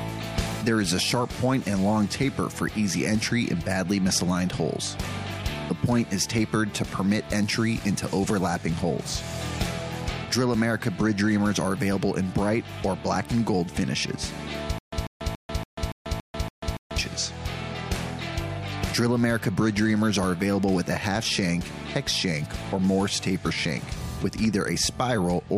There is a sharp point and long taper for easy entry in badly misaligned holes. The point is tapered to permit entry into overlapping holes. Drill America Bridge Reamers are available in bright or black and gold finishes, inches. Drill America Bridge Reamers are available with a half shank, hex shank, or Morse taper shank, with either a spiral